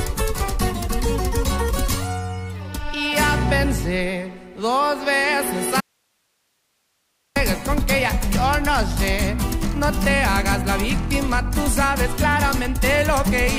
no te hagas la víctima, tú sabes claramente lo que